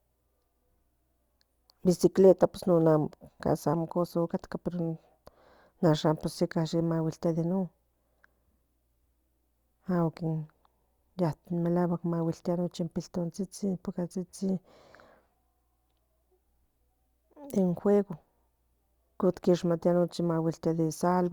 Bisitleta non amo casi amo ocatca nashan pues maguiltis de nochi un pipiltontsitsin popocatsitsin in juego conquishmatia de in salva